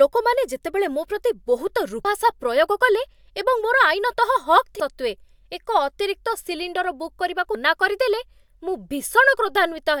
ଲୋକମାନେ ଯେତେବେଳେ ମୋ ପ୍ରତି ବହୁତ ରୁକ୍ଷ ଭାଷା ପ୍ରୟୋଗ କଲେ ଏବଂ, ମୋର ଆଇନତଃ ହକ୍ ସତ୍ତ୍ୱେ, ଏକ ଅତିରିକ୍ତ ସିଲିଣ୍ଡର ବୁକ୍ କରିବାକୁ ମନା କରିଦେଲେ, ମୁଁ ଭୀଷଣ କ୍ରୋଧାନ୍ଵିତ